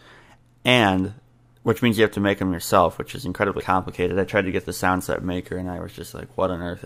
And, which means you have to make them yourself, which is incredibly complicated. I tried to get the sound set maker and I was just like, what on earth